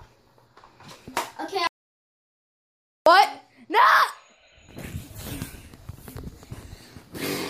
Okay, I What? No!